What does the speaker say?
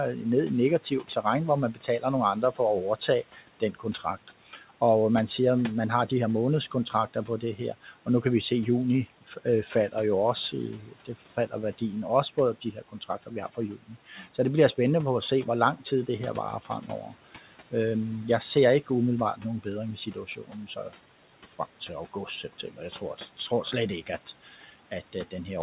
ned i negativt terræn, hvor man betaler nogle andre for at overtage den kontrakt og man siger, man har de her månedskontrakter på det her, og nu kan vi se, at juni øh, falder jo også, i, det falder værdien også på de her kontrakter, vi har for juni. Mm. Så det bliver spændende på at se, hvor lang tid det her varer fremover. Øhm, jeg ser ikke umiddelbart nogen bedring i situationen, så frem til august, september. Jeg tror, tror slet ikke, at, at, øh, den her